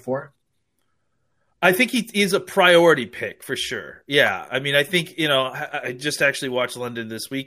24? I think he is a priority pick for sure. Yeah. I mean, I think, you know, I, just actually watched London this